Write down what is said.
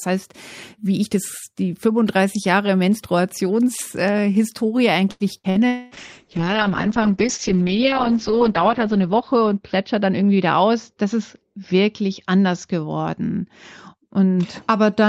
heißt, wie ich das die 35 Jahre Menstruationshistorie äh, eigentlich kenne, ja, am Anfang ein bisschen mehr und so und dauert halt so eine Woche und plätschert dann irgendwie wieder aus. Das ist wirklich anders geworden. Und aber